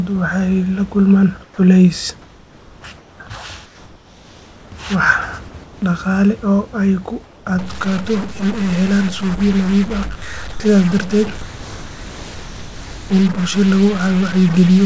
waxay la kulmaan culays dhaqaale oo ay ku adkaato in ay helaan suufyo nadiif ah sidaas darteed in bulshada lagu wacyigeliyo